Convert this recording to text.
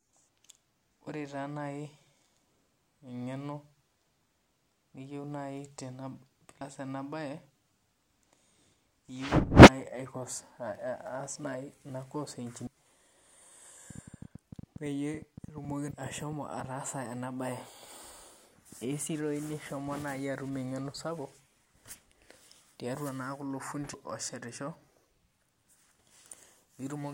Ore taa naji engeno niyieu naaji pee aas ena bae, iyieu naaji aas ina course e engineering, peyie itumoki ashomo ataasa ena bae. Eyieu sii naaji nishomo atum engeno sapuk, tiatua naa kulo fundii ooshetisho pee itumoki